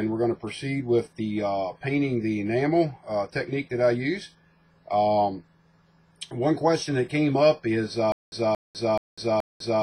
we're going to proceed with the uh, painting the enamel uh, technique that I use. Um, one question that came up is uh, thinning